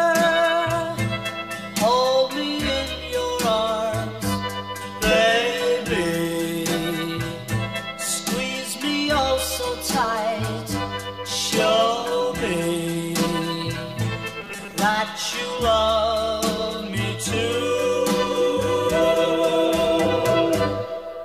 Hold me in your arms, baby. Squeeze me oh so tight. Show me that you love me too.